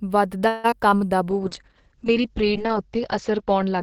ਵਧਦਾ ਕੰਮ ਦਾ ਬੋਝ ਮੇਰੀ ਪ੍ਰੇਰਣਾ ਉੱਤੇ ਅਸਰ ਪਾਉਣ ਲੱਗ